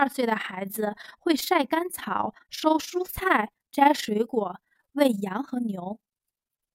岁的孩子会晒干草、收蔬菜、摘水果、喂羊和牛。